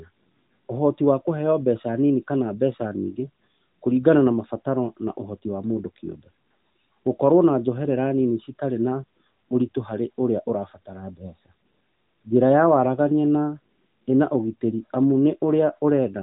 Ũhoti wa kũheyo mbeca nini kana mbeca nyingĩ kũringana na mabataro na ũhoti wa mũndũ kĩũmbe. Gũkorwo na njoherera ninj citarĩ na ũritũ harĩ ũrĩa ũrabatara mbeca. Njĩra wa waragania na ĩna ũgitĩri amũ nĩ ũrĩa ũrenda